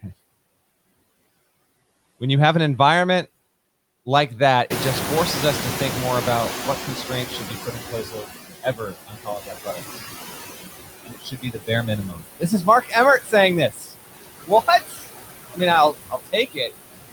when you have an environment like that, it just forces us to think more about what constraints should be put in place over ever on college athletics. And it should be the bare minimum. This is Mark Emmert saying this. What? I mean, I'll I'll take it.